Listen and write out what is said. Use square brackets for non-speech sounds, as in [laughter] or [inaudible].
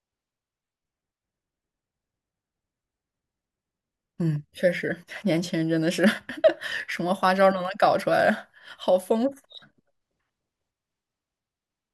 嗯，确实，年轻人真的是 [laughs] 什么花招都能搞出来，好丰富。